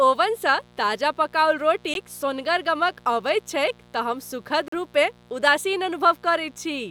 ओवनसँ ताजा पकाओल रोटीक सोन्हगर गमक अबैत छैक त हम सुखद रूपेँ उदासीन अनुभव करैत छी।